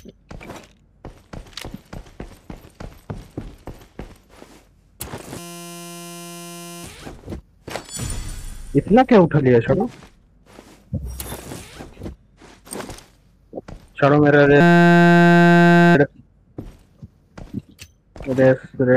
इतना क्या उठा लिया छोड़ो छोड़ो मेरा रेड रेड